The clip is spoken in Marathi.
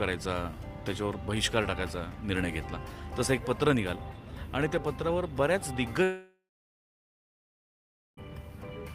करायचा त्याच्यावर बहिष्कार टाकायचा निर्णय घेतला तसं एक पत्र निघालं आणि त्या पत्रावर बऱ्याच दिग्गज